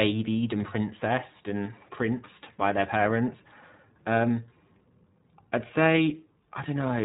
babied and princessed and princed by their parents. Um, I'd say, I don't know,